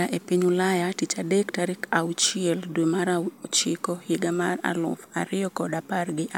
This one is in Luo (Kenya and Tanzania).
e piny Ulaya tich adek tarik auchiel dwe mar ochiko higa mar aluf ariyo kod apar gi